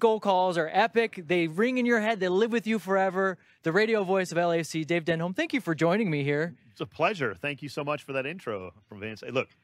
goal calls are epic. They ring in your head. They live with you forever. The radio voice of LAFC, Dave Denholm. Thank you for joining me here. It's a pleasure. Thank you so much for that intro from Vince. Hey, look,